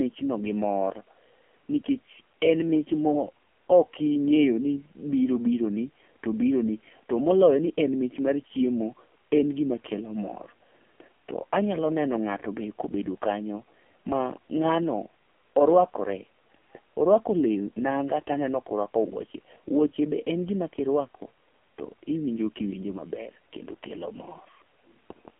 michno gi mor nikech en mich ma ok ing'eyo ni biro biro ni to mobroni to moloyo ni en mich mar chiemo, en gima kelo mor. To anyalo neno ng'ato be ka obedo kanyo. Ng'ano oruakore , oruako lew nanga to aneno koruako wuoche. Wuoche be en gima kiruako to iwinjo ka iwinjo maber kendo kelo mor.